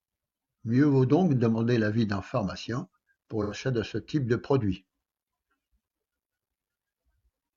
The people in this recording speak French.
Mieux vaut donc demander l’avis d’un pharmacien pour l’achat de ce type de produit.